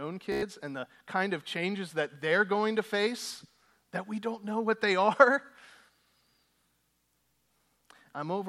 own kids and the kind of changes that they're going to face that we don't know what they are, I'm